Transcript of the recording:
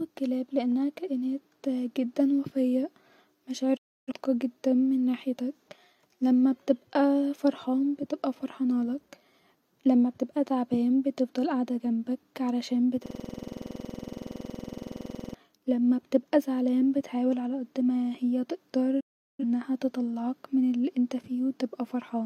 كذا مكان سياحي موجود